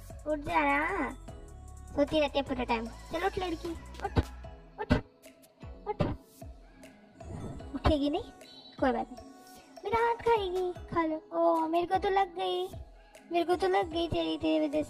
उठ जा ना सोती रहती है पूरे टाइम चलो उठ लड़की उठ उठ उठ उठेगी नहीं कोई बात नहीं मेरा हाथ खाएगी खा लो ओ मेरे को तो लग गई मेरे को तो लग गई तेरी तेरी वजह